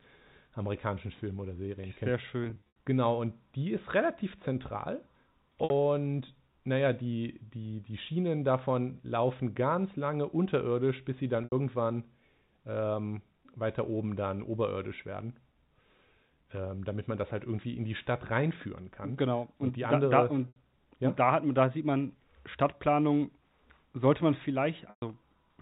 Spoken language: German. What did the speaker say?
amerikanischen Filmen oder Serien die ist kennt. Sehr schön. Genau, und die ist relativ zentral und naja, die, die, die Schienen davon laufen ganz lange unterirdisch, bis sie dann irgendwann ähm, weiter oben dann oberirdisch werden. Ähm, damit man das halt irgendwie in die Stadt reinführen kann. Genau. Und, und die andere. Da, und, ja? und da, hat, da sieht man, Stadtplanung sollte man vielleicht, also